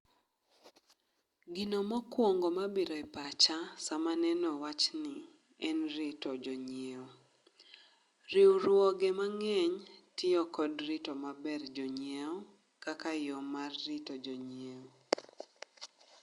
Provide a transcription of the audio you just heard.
Gino mokwongo mabiro e pacha sama neno wachni en rito jonyiewo. Riwruoge mang'eny tiyo kod rito maber jonyiewo kaka yo mar rito jonyiewo.